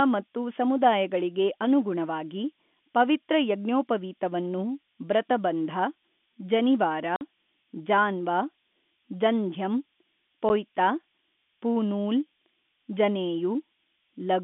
ಮತ್ತು ಸಮುದಾಯಗಳಿಗೆ ಅನುಗುಣವಾಗಿ, ಪವಿತ್ರ ಯಜ್ಞೋಪವೀತವನ್ನು ಬ್ರತಬಂಧ, ಜನಿವಾರ, ಜಾನ್ವ, ಜಂಧ್ಯಂ, ಪೊಯ್ತ, ಪೂನೂಲ್, ಜನೇಯು,